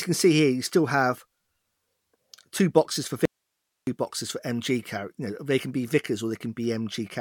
you can see here, you still have two boxes for two boxes for MG carry. You know, they can be Vickers or they can be MG